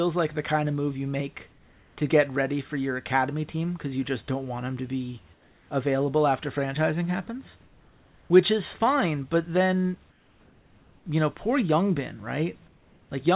like the kind of move you make to get ready for your academy team because you just don't want him to be available after franchising happens, which is fine. But then, you know, poor Youngbin, right? Like